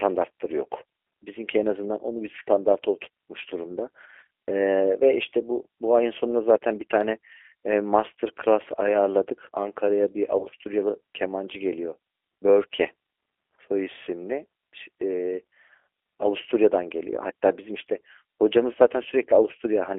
standartları yok. Bizimki en azından onu bir standarta oturtmuş durumda. E, ve işte bu bu ayın sonunda zaten bir tane e, master class ayarladık. Ankara'ya bir Avusturyalı kemancı geliyor. Börke soy isimli. Ş- e, Avusturya'dan geliyor. Hatta bizim işte hocamız zaten sürekli Avusturya